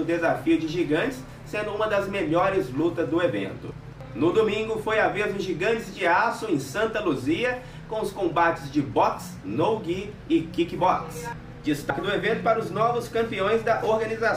Desafio de Gigantes, sendo uma das melhores lutas do evento. No domingo foi a vez dos Gigantes de Aço em Santa Luzia, com os combates de boxe, no-gi e kickbox. Destaque do evento para os novos campeões da organização,